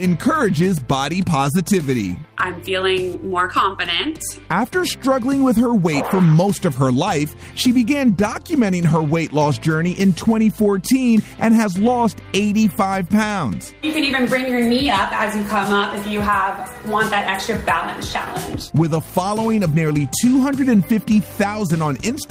encourages body positivity. I'm feeling more confident. After struggling with her weight for most of her life, she began documenting her weight loss journey in 2014 and has lost 85 pounds. You can even bring your knee up as you come up if you have want that extra balance challenge. With a following of nearly 250,000 on